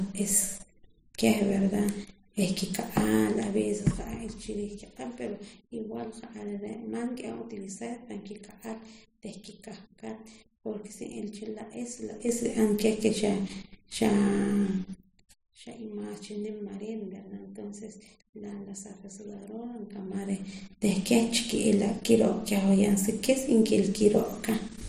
is kieh verdad reh kika'al avees ja'ar n'ila cha chikiij kiq'ab' pero igual ja'ar are' maas nki'an utilizar pan kika'al reh kikahkat porke si n'ila cha la is y la is nri'an ke xa xa'imaas cha nim mareen verda la rasuradora nkamaj reh kieh chiki'ila kiro'ka nkijohyaam sa kis y nkila kiro'ka